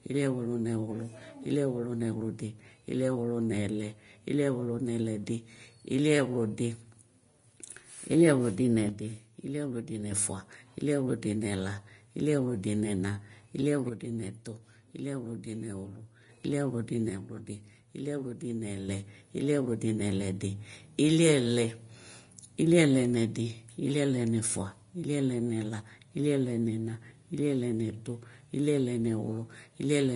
ilɛwlʋ nɛwlʋ iliɛwlʋ nɛwlʋdi iliɛwlʋ nɛlɛ iliɛwtʋ nɛlɛdi iliɛwlʋdi iliʋwlʋdi nɛdi iliɛwlʋdi nɛfʋa iliɛwtʋdi nɛla iliɛwlʋdi nɛna iliɛwlʋdi nɛtʋ iliɛwlʋdi nɛwlʋ iliɛwlʋdi nɛwlʋdi iliɛwlʋdi nɛlɛ iliɛwlʋdi nɛlɛdi iliɛlɛ iliɛlɛ nɛdi iliɛlɛ nɛfʋa iliɛlɛ nɛla iliɛlɛ nɛna iliɛlɛ nɛtʋ iliɛlɛ nɛwlʋ iliɛlɛ